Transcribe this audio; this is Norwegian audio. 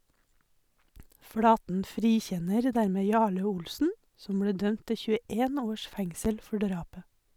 Flaten frikjenner dermed Jarle Olsen, som ble dømt til 21 års fengsel for drapet.